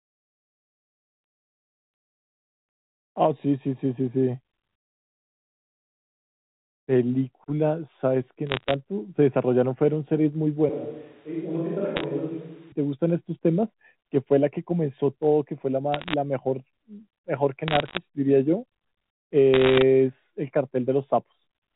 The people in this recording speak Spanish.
Ah, sí, sí, sí, sí, sí. Película, sabes que no tanto. Se desarrollaron, fueron series muy buenas. Eh, uno que te recomiendo si, si te gustan estos temas, que fue la que comenzó todo, que fue la, ma- la mejor, mejor que Narcos, diría yo, es El Cartel de los Sapos.